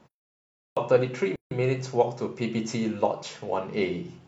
about thirty three minutes' walk to P P T Lodge one A